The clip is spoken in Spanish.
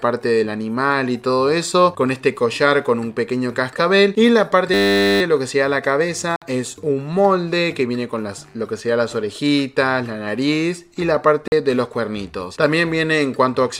parte del animal y todo eso, con este collar con un pequeño cascabel y la parte de lo que sea la cabeza es un molde que viene con las, lo que sea las orejitas, la nariz y la parte de los cuernitos. También viene en cuanto a